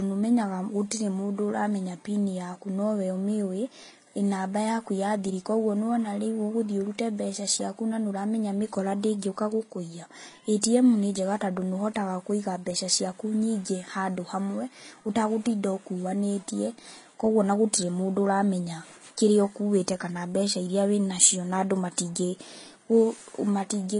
nĩũmenyaga gũtirĩ mũndũ ũramenya pin yaku nowe ũmĩũwĩ, namba yaku ya thiri kwoguo nĩwona rĩũ ũgũthiĩ ũrute mbeca ciaku na nĩũramenya mĩkora ndĩngĩũka gũkũiya. ATM nĩ njega tondũ nĩũhotaga kũiga mbeca ciaku nyingĩ handũ hamwe ũtagũtinda ũkuanĩtie, kwoguo ona gũtirĩ mũndũ ũramenya kĩrĩa ũkuwĩte kana mbeca iria wĩnacio na andũ matingĩ gũ